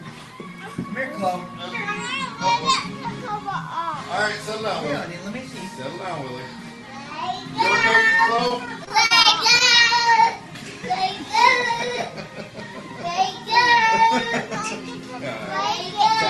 here, Chloe. All right, settle down, Willie. Let me see. Settle down, Willie.